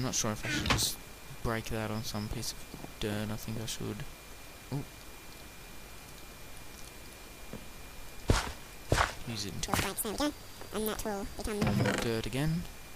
not sure if I should just break that on some piece of dirt. I think I should. Ooh. Use it until it breaks. There we go. And that will become normal dirt again,